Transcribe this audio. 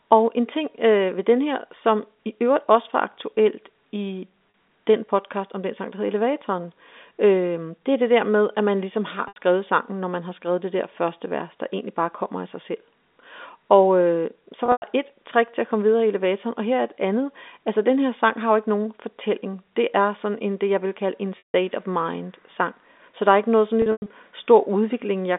Og en ting øh, ved den her, som i øvrigt også var aktuelt i den podcast om den sang, der hedder Elevatoren, øh, det er det der med, at man ligesom har skrevet sangen, når man har skrevet det der første vers, der egentlig bare kommer af sig selv. Og øh, så var der et trick til at komme videre i elevatoren, og her er et andet. Altså, den her sang har jo ikke nogen fortælling. Det er sådan en, det jeg vil kalde en state of mind sang. Så der er ikke noget sådan ligesom stor udvikling, jeg